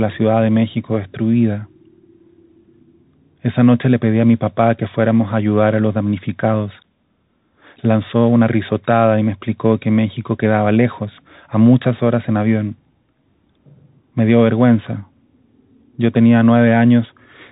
la Ciudad de México destruida, esa noche le pedí a mi papá que fuéramos a ayudar a los damnificados. Lanzó una risotada y me explicó que México quedaba lejos, a muchas horas en avión. Me dio vergüenza. Yo tenía nueve años